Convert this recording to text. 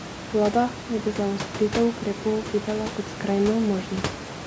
Vlada naj bi zaostritev ukrepov videla kot skrajno možnost.